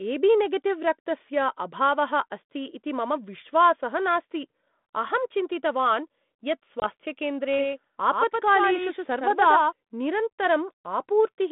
AB negative रक्तस्य अभावः अस्ति इति मम विश्वासः नास्ति। अहं चिन्तितवान् यत् स्वास्थ्यकेन्द्रे आपत्कालेषु सर्वदा निरन्तरम् आपूर्तिः